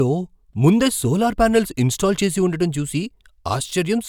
ముందే solar panels install చేసి ఉండటం చూసి ఆశ్చర్యం,